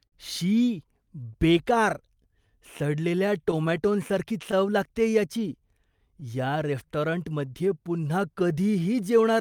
शी! बेकार! सडलेल्या टोमॅटोंसारखी चव लागतेय याची, या रेस्टॉरंटमध्ये पुन्हा कधीही जेवणार